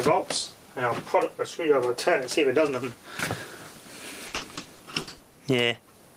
volts and I'll prod it with a screwdriver turn it see if it does nothing. Yeah.